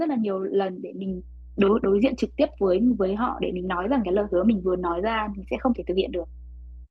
rất là nhiều lần để mình đối đối diện trực tiếp với với họ để mình nói rằng cái lời hứa mình vừa nói ra mình sẽ không thể thực hiện được